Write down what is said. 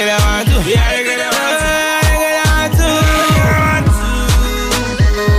it, I want to. Say I dig it, I want you.